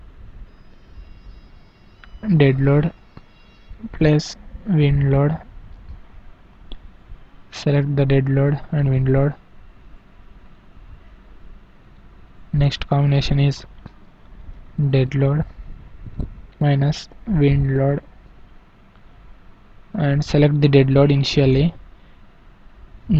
dead load plus wind load select the dead load and wind load next combination is dead load minus wind load and select the dead load initially